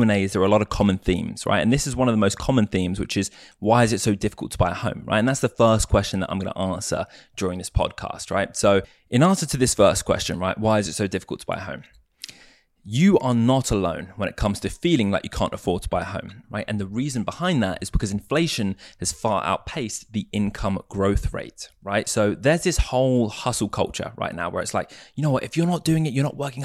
Q&As there are a lot of common themes, right? And this is one of the most common themes, which is why is it so difficult to buy a home, right? And that's the first question that I'm going to answer during this podcast, right? So in answer to this first question, right, why is it so difficult to buy a home? you are not alone when it comes to feeling like you can't afford to buy a home, right? And the reason behind that is because inflation has far outpaced the income growth rate, right? So there's this whole hustle culture right now where it's like, you know what, if you're not doing it, you're not working